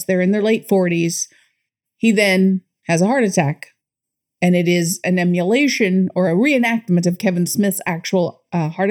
They're in their late 40s. He then has a heart attack. And it is an emulation or a reenactment of Kevin Smith's actual uh, heart